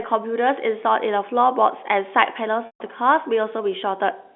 computers installed in the floorboards and side panels the cars may also be shorted